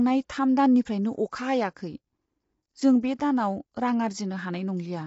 थांनाय थाम दाननिफ्रायनो अखा हायाखै। जों बे दानाव रां आर्जिनो हानाय नंलिया।